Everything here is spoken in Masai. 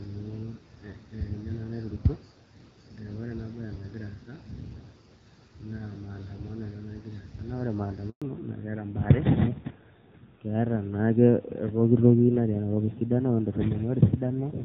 amu ninye naiturukuo aa ore ena baye nagira aasa naa maandamano ena nagira aasa naa ore maandamano naa keeta imbaa are amu keeta naake pooki toki natii enakop esidanoo entorroni neeku ore esidano